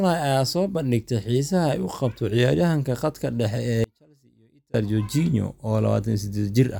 ayaa soo bandhigtay xiisaha ay u qabto ciyaaryahanka khadka dhexe ee Italy Jorginho, oo 28 jir